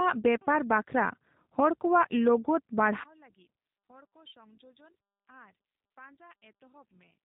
ᱟᱢᱟᱜ ᱵᱮᱯᱟᱨ ᱵᱟᱠᱷᱨᱟ ᱦᱚᱲ ᱠᱚᱣᱟᱜ ᱞᱳᱜᱳᱫ ᱵᱟᱲᱦᱟᱣ ᱞᱟᱹᱜᱤᱫ ᱦᱚᱲ ᱠᱚ 'ᱥᱚᱝᱡᱳᱡᱚᱱ' ᱟᱨ 'ᱯᱟᱸᱡᱟ' ᱮᱛᱦᱚᱵ ᱢᱮ ᱾